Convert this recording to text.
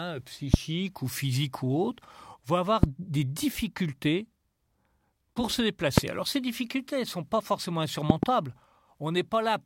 hein, psychique ou physique ou autre, vont avoir des difficultés pour se déplacer. Alors ces difficultés, ne sont pas forcément insurmontables. On n'est pas là